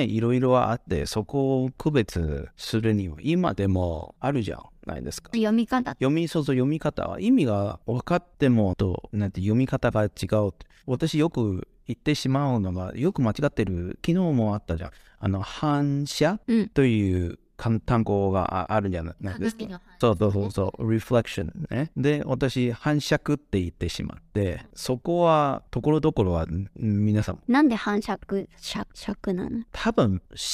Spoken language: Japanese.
いろいろあってそこを区別するには今でもあるじゃんないですか読み方読みそうそう読み方は意味が分かってもとなんて読み方が違う私よく言ってしまうのがよく間違ってる昨日もあったじゃんあの反射という単語があるじゃないですか。そうそうそうそう、reflection ね。で、私、反射って言ってしまって、そこは、ところどころは、皆さん。なんで反射尺なの多分、